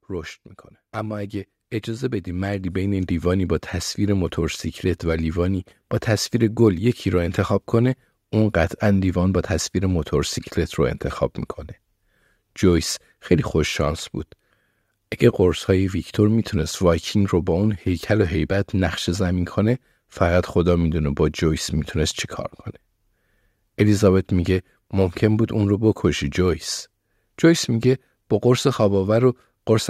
رشد میکنه اما اگه اجازه بدی مردی بین این لیوانی با تصویر موتورسیکلت و لیوانی با تصویر گل یکی رو انتخاب کنه اون قطعا دیوان با تصویر موتورسیکلت رو انتخاب میکنه جویس خیلی خوش شانس بود اگه قرص های ویکتور میتونست وایکینگ رو با اون هیکل و هیبت نقش زمین کنه فقط خدا میدونه با جویس میتونست چه کار کنه الیزابت میگه ممکن بود اون رو بکشی جویس جویس میگه با قرص خواباور و قرص